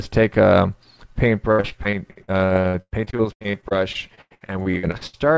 take a paintbrush, paint, uh, paint tools, paintbrush, and we're going to start